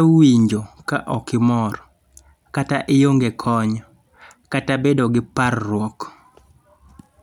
winjo ka okimor, ka ionge kony, kata bedo gi parruok